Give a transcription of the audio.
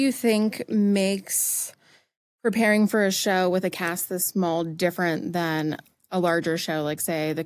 you think makes preparing for a show with a cast this small different than a larger show, like, say, The